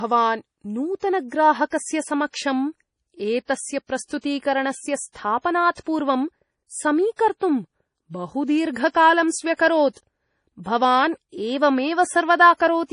भवान् नूतनग्राहकस्य समक्षम् एतस्य प्रस्तुतीकरणस्य स्थापनात् पूर्वं समीकर्तुं बहुदीर्घकालं स्व्यकरोत्। भवान् एवमेव सर्वदा करोति।